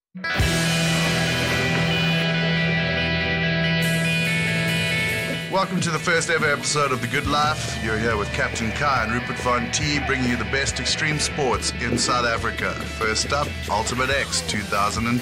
awe. welcome to the first ever episode of The Good Life. You're here with Captain Kai and Rupert Von T, bringing you the best extreme sports in South Africa. First up, Ultimate X 2010.